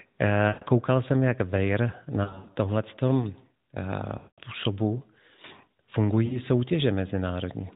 Eh, koukal jsem, jak Vejr na tomhle eh, způsobu fungují soutěže mezinárodní.